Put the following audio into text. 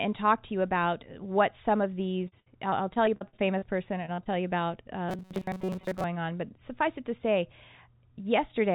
and talk to you about what some of these. I'll, I'll tell you about the famous person and I'll tell you about uh, the different things that are going on. But suffice it to say, yesterday